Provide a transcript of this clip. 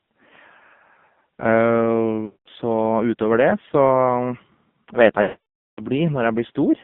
Så, utover det så vet jeg blir når jeg blir stor.